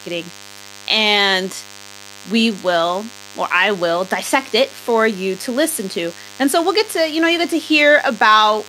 marketing, and we will or I will dissect it for you to listen to. And so we'll get to, you know, you get to hear about